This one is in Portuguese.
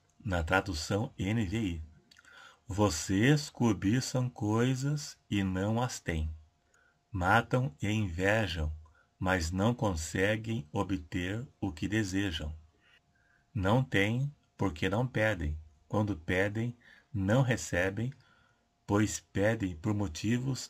na tradução NVI. Vocês cobiçam coisas e não as têm. Matam e invejam, mas não conseguem obter o que desejam. Não têm, porque não pedem. Quando pedem, não recebem, pois pedem por motivos